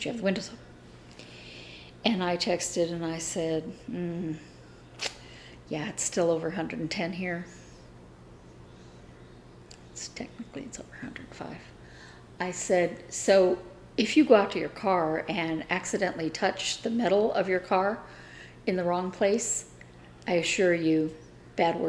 you have the windows open. And I texted and I said, mm, yeah, it's still over 110 here. It's technically it's over 105. I said, so if you go out to your car and accidentally touch the metal of your car in the wrong place, I assure you bad